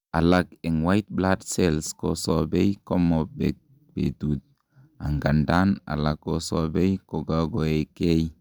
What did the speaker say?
alak en white blood cells kosobei komobek betut, angandan alak kosobei kogoekei